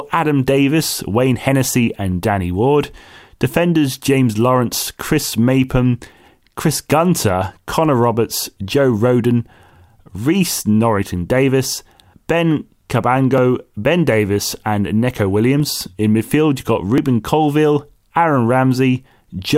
Adam Davies, Wayne Hennessy, and Danny Ward. Defenders James Lawrence, Chris Mepham, Chris Gunter, Connor Roberts, Joe Rodon, Rhys Norrington Davies, Ben Cabango, Ben Davies, and Neco Williams. In midfield, you've got Rubin Colwill, Aaron Ramsey, Joe